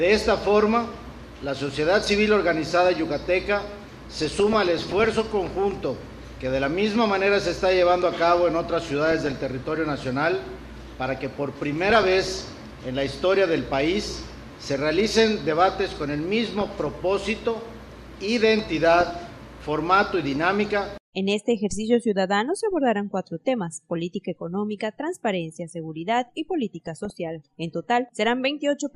De esta forma, la sociedad civil organizada yucateca se suma al esfuerzo conjunto que de la misma manera se está llevando a cabo en otras ciudades del territorio nacional para que por primera vez en la historia del país se realicen debates con el mismo propósito, identidad, formato y dinámica. En este ejercicio ciudadano se abordarán cuatro temas, política económica, transparencia, seguridad y política social. En total, serán 28